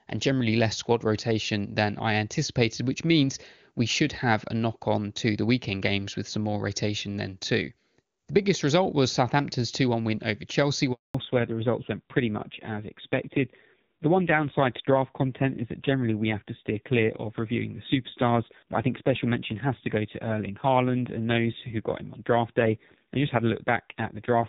and generally less squad rotation than I anticipated, which means we should have a knock on to the weekend games with some more rotation then too. The biggest result was Southampton's 2 1 win over Chelsea, while elsewhere the results went pretty much as expected. The one downside to draft content is that generally we have to steer clear of reviewing the superstars, but I think special mention has to go to Erling Haaland and those who got him on draft day. I just had a look back at the draft